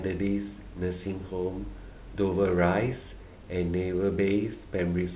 Methodist Nursing Home Dover Rise and Naval Base Primary